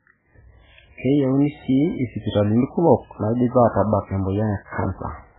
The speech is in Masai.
Keyiuni sii isipitalini kumok naidim aatabak emoyian e kansa